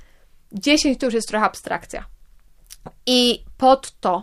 10 to już jest trochę abstrakcja. I pod to